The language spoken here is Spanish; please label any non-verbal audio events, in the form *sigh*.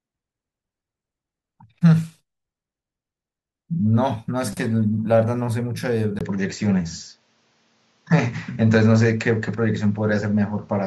*laughs* No, no es que la verdad no sé mucho de, de proyecciones. *laughs* Entonces, no sé qué, qué proyección podría ser mejor